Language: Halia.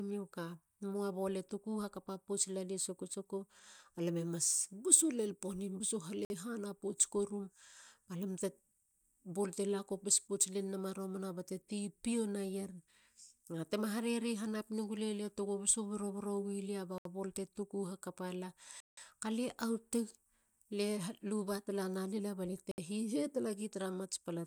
miu ka. Moa kaba bol e tuku hakapa pouts lale sukusuku. balame mas busum len ponim. busu halehana pouts koru. ba bol te la kopis nama bate pio naier. Tema hareri hanap negulelia togo busu boroboro wi lia ba bol te butu hakapa lala. galie autig. Lie luba tala nalila ba lia te hihe talagi tra mats pala